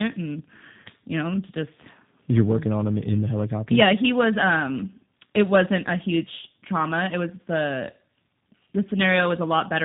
and you know, it's just you're working on him in the helicopter. Yeah, he was. Um, it wasn't a huge trauma. It was the the scenario is a lot better